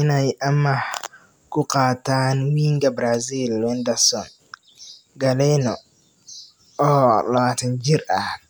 inay amaah ku qaataan winga Brazil Wenderson Galeno, oo 21 jir ah,